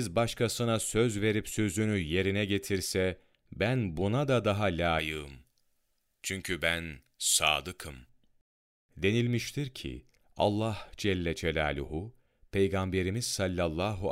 başkasına söz verip sözünü yerine getirse, ben buna da daha layığım. Çünkü ben sadıkım. Denilmiştir ki Allah Celle Celaluhu Peygamberimiz sallallahu